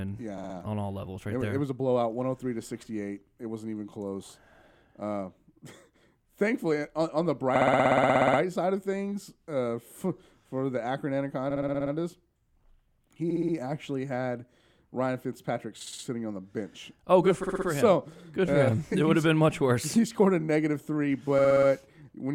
Yeah. on all levels, right it, there. it was a blowout, 103 to 68. It wasn't even close. Uh, thankfully, uh, on, on the bright side of things, uh, f- for the Akron Anacondas, he actually had Ryan Fitzpatrick sitting on the bench. Oh, good for him. So good for uh, him. It would have been much worse. He scored a negative three, but when